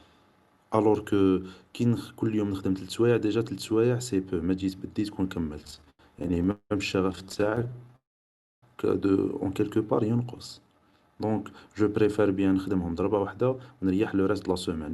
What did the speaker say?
، الور كو كي كل يوم نخدم تلت سوايع ، ديجا تلت سوايع سي بو ، ما تجي تبدي تكون كملت ، يعني مام الشغف تاعك دو ، اون كالكو بار غادي ينقص ، دونك جو بريفار بيان نخدمهم دربا وحدا و نريح لو راست دو لا سومان